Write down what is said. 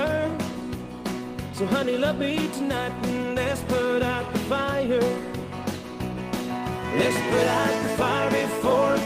So, honey, love me tonight and let's put out the fire. Let's put out